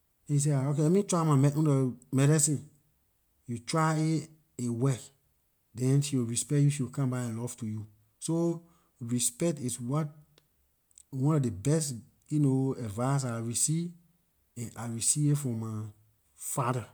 then you say ahn okay, let me try my ownlor medicine. You try it aay work, then she will respect you, she will comeback and love to you. So respect is what- one of the best advice I received and I received it from my father.